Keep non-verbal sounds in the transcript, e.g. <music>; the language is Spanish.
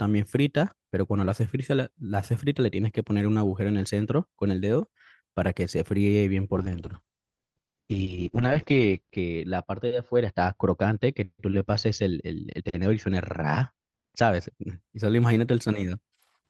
también frita, pero cuando la haces frita, la, la haces frita, le tienes que poner un agujero en el centro con el dedo para que se fríe bien por dentro. Y una vez que, que la parte de afuera está crocante, que tú le pases el, el, el tenedor y suene ra, ¿sabes? <laughs> Y solo imagínate el sonido,